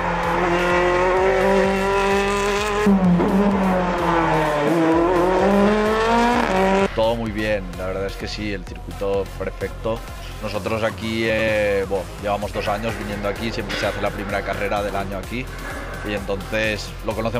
Todo muy bien, la verdad es que sí, el circuito perfecto. Nosotros aquí, eh, llevamos dos años viniendo aquí, siempre se hace la primera carrera del año aquí y entonces lo conocemos